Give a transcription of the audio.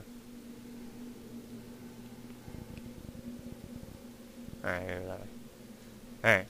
Alright, go that way. Alright.